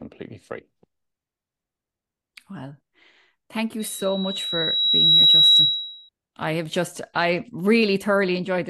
completely free. Well, thank you so much for being here, Justin. I have just, I really thoroughly enjoyed